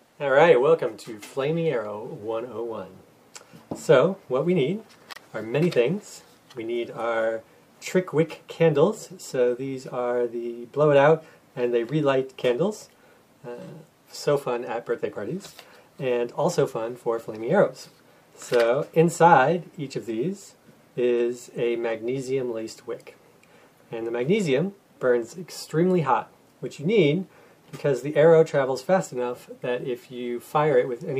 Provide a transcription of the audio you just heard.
All right, welcome to Flaming Arrow 101. So, what we need are many things. We need our trick wick candles. So these are the blow it out and they relight candles. Uh, so fun at birthday parties and also fun for flaming arrows. So inside each of these is a magnesium laced wick. And the magnesium burns extremely hot. which you need because the arrow travels fast enough that if you fire it with